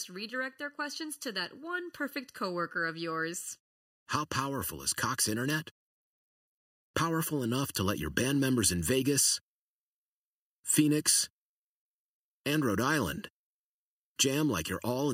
redirect their questions to that one perfect coworker of yours. How powerful is Cox Internet? Powerful enough to let your band members in Vegas, Phoenix, and Rhode Island jam like you're all